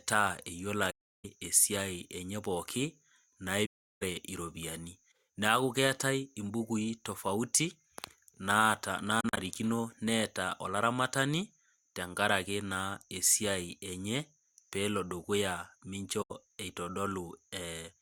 metaa eyiolo ake esiai enye pooki naipirare iropiani. Neaku keatai imbukui  tofauti naata nanarikino neeta olaramatani tengarake naa esiai enye peelo dukuya mincho eitodolu